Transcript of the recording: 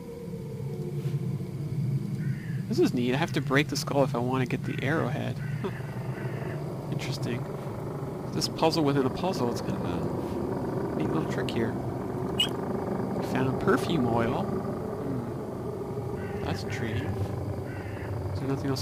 This is neat. I have to break the skull if I want to get the arrowhead. Huh. Interesting. This puzzle within a puzzle, it's kind of a neat little trick here. We found perfume oil. Hmm. That's intriguing. Is there nothing else